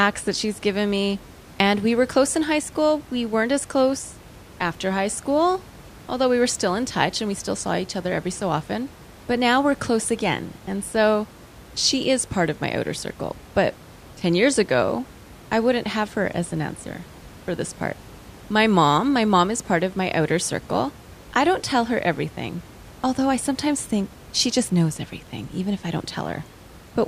hacks that she's given me. And we were close in high school. We weren't as close after high school, although we were still in touch and we still saw each other every so often. But now we're close again. And so she is part of my outer circle. But 10 years ago, I wouldn't have her as an answer for this part. My mom, my mom is part of my outer circle. I don't tell her everything, although I sometimes think she just knows everything, even if I don't tell her. But